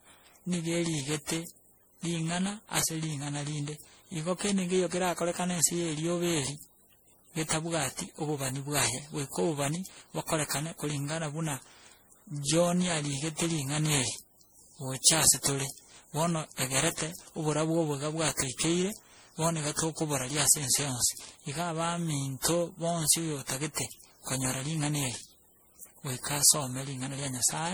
niga erigete ring'ana ase ring'ana rinde. Igo kende nkeiyo kerakorekane nse ya riobe eri getabwati obobani bwaye, goika obobani bokorekane kuringana buna john arigete ring'ana eri gocha ase tore, bono egerete oborabu obo iga bwatokeire bono iga tokoborari ase ense yonsi. Iga abaminto, bonsi oyo otagete konyora ring'ana eri goika asome ring'ana ria nyasaye.